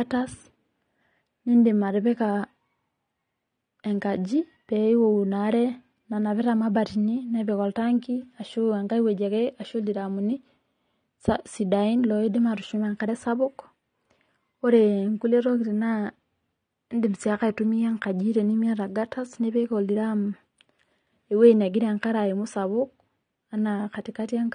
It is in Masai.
gutars nindim atipika enkaji pee iwoku enkare nanapita mabatini nepik oltaki ashuenkae wueji ake loidim atushum enkare sapuk ore nkulie tokitin naa indim sii ake aitumia enkaji tenimiata gutars nipik oldiram ewuei negira aimu enkare sapuk anaa katikati